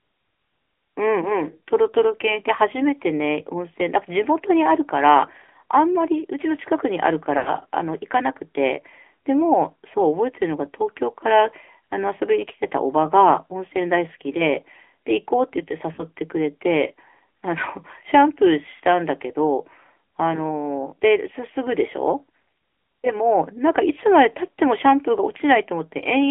うんうん。トロトロ系って初めてね、温泉、なんか地元にあるから、あんまり、うちの近くにあるから、あの、行かなくて、でも、そう、覚えてるのが、東京から、あの、遊びに来てたおばが、温泉大好きで、で、行こうって言って誘ってくれて、あの、シャンプーしたんだけど、あの、で、す、すぐでしょでも、なんかいつまで経ってもシャンプーが落ちないと思って延